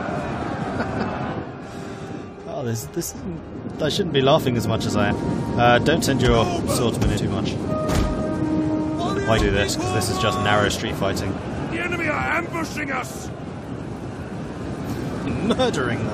This, this I shouldn't be laughing as much as I Uh, don't send your swordsman in too much. The pikes do this, because this is just narrow street fighting. The enemy are ambushing us! murdering